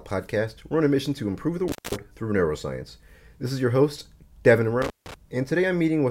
podcast. We're on a mission to improve the through neuroscience. This is your host, Devin Rowe, and today I'm meeting